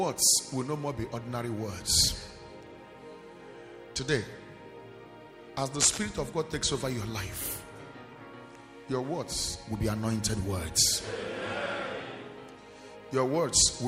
words will no more be ordinary words. Today, as the Spirit of God takes over your life, your words will be anointed words. Your words will